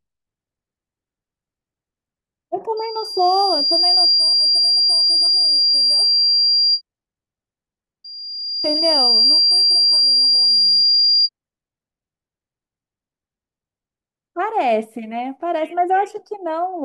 Eu também não sou, eu também não sou, mas também não sou uma coisa ruim, entendeu? Entendeu? Não fui por um caminho ruim. Parece, né? Parece, mas eu acho que não, Lu,